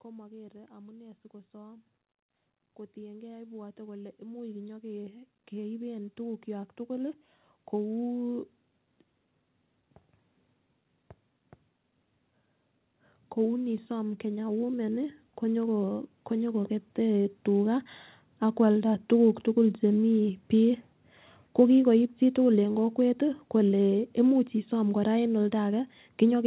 komokere amunee asikosom kotiyengee ibwote kole imuch inyo keiben tukuk kwak tukuk lii koukou nisome Kenya women nii konyoko konyokokete tugaa ak kwalda tukuk tukul chemii bii, ko kikoib chitukul en kokwet tii kole imuch koraa isom en oldakee kinyo